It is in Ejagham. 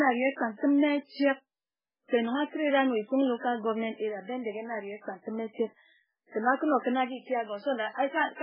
na areh ekpatime etek kpe nong a create anor Etung Local Government Area Bendeghe na areh ekpatime etek kin akuna okun aji aki agor se ne